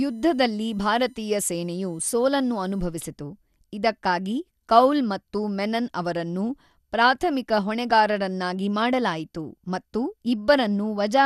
ಯುದ್ಧದಲ್ಲಿ ಭಾರತೀಯ ಸೇನೆಯು ಸೋಲನ್ನು ಅನುಭವಿಸಿತು, ಇದಕ್ಕಾಗಿ ಕೌಲ್ ಮತ್ತು ಮೆನನ್ ಅವರನ್ನು ಪ್ರಾಥಮಿಕ ಹೊಣೆಗಾರರನ್ನಾಗಿ ಮಾಡಲಾಯಿತು ಮತ್ತು ಇಬ್ಬರನ್ನೂ